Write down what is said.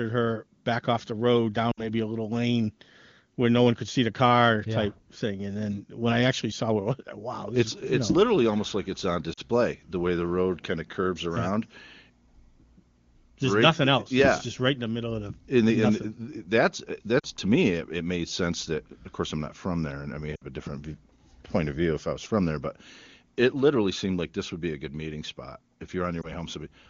her back off the road, down maybe a little lane where no one could see the car type thing. And then when I actually saw it, wow, it's is, it's literally almost like it's on display. The way the road kind of curves around. Yeah. There's right, nothing else. Yeah, it's just right in the middle of the. In the, in the that's that's to me it, it, made sense that of course I'm not from there and I may have a different view, point of view if I was from there, but it literally seemed like this would be a good meeting spot if you're on your home. Somebody,